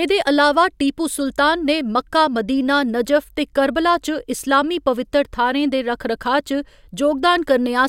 एह्‌‌‌दे अलावा, टीपू सुल्तान ने मक्का, मदीना, नजफ ते कर्बला च इस्लामी पवित्तर थाह्‌रें दे रक्ख रखाऽ च जोगदान करने